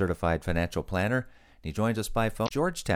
certified financial planner. And he joins us by phone Georgetown,